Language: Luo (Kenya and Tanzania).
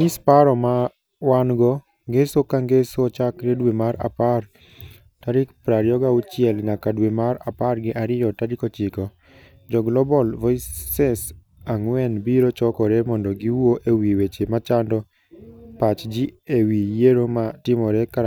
wanyis paro ma wan - go, Ngeso ka Ngeso, chakre dwe mar apar 26 nyaka dwe mar apar gi ariyo 9, jo Global Voices ang'wen biro chokore mondo giwuo e wi weche machando pach ji e wi yiero ma timore